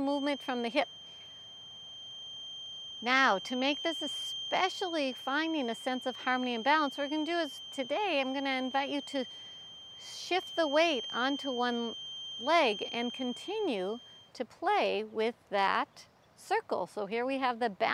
movement from the hip now, to make this especially finding a sense of harmony and balance, what we're going to do is today I'm going to invite you to shift the weight onto one leg and continue to play with that circle. So here we have the